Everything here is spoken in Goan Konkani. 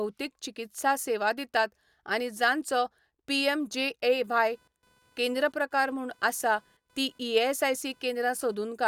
भौतिक चिकित्सा सेवा दितात आनी जांचो पीएमजेएव्हाय केंद्र प्रकार म्हूण आसा ती ईएसआयसी केंद्रां सोदून काड.